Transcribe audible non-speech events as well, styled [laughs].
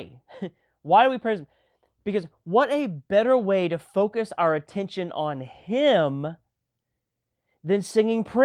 [laughs] Why do we praise him? Because what a better way to focus our attention on him than singing